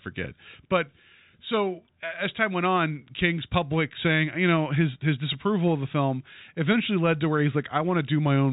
forget, but so as time went on, King's public saying, you know, his his disapproval of the film eventually led to where he's like, I want to do my own,